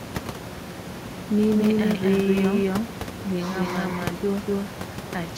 mine ariyo gi ng'ama dichuo